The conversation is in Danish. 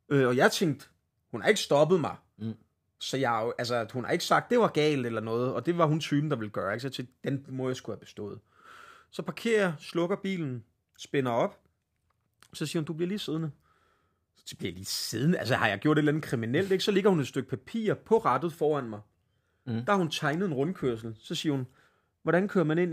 Øh, og jeg tænkte, hun har ikke stoppet mig. Mm. Så jeg, altså, hun har ikke sagt, det var galt eller noget, og det var hun typen, der ville gøre. Ikke? Så til, den må jeg skulle have bestået. Så parkerer jeg, slukker bilen, spænder op. Så siger hun, du bliver lige siddende. Så bliver jeg lige siddende. Altså, har jeg gjort et eller andet kriminelt, ikke? Så ligger hun et stykke papir på rattet foran mig. Mm. Der har hun tegnet en rundkørsel. Så siger hun, hvordan kører man ind